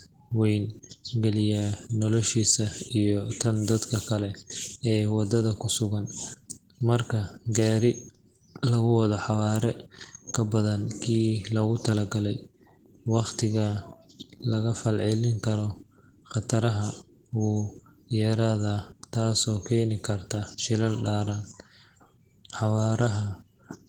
weyn gelinayaa noloshiisa iyo tan dadka kale ee wadada ku sugan. Marka gaari lagu wado xawaare ka badan kii lagu talagalay, waqtiga laga falcelin karo khataraha wuu yaraadaa taasoo keeni karta shilal daran. Xawaaraha